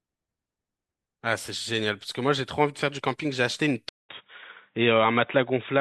ah c'est génial parce que moi j'ai trop envie de faire du camping. J'ai acheté une tente et euh, un matelas gonflable,